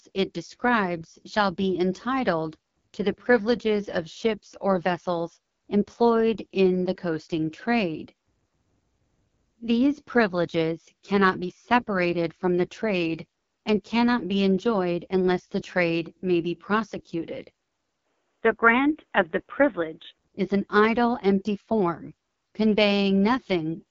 it describes shall be entitled to the privileges of ships or vessels employed in the coasting trade. These privileges cannot be separated from the trade and cannot be enjoyed unless the trade may be prosecuted. The grant of the privilege is an idle, empty form conveying nothing